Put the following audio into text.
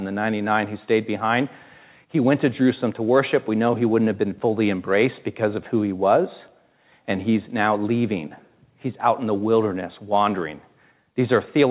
and the 99 who stayed behind. He went to Jerusalem to worship. We know he wouldn't have been fully embraced because of who he was, and he's now leaving. He's out in the wilderness, wandering. These are